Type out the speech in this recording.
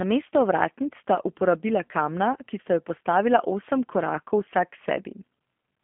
Namesto vratnic sta uporabila kamna, ki sta ju postavila osem korakov vsaksebi.